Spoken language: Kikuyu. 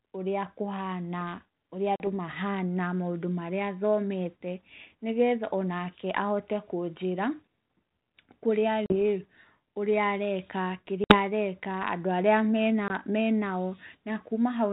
ũrĩa kũhana, ũrĩa mahana, maũndũ marĩa thomete, nĩgetha onake ahote kũnjĩra, kũrĩa arĩĩ, ũrĩa areka, kĩrĩa areka, andũ arĩa menao, na kuma hau